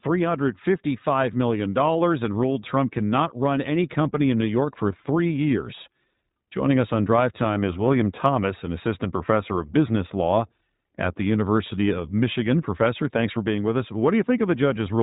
$355 million and ruled Trump cannot run any company in New York for three years. Joining us on Drive Time is William Thomas, an assistant professor of business law at the University of Michigan. Professor, thanks for being with us. What do you think of the judge's